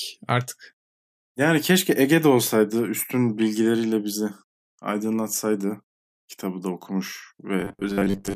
artık yani keşke Ege de olsaydı üstün bilgileriyle bizi aydınlatsaydı. Kitabı da okumuş ve özellikle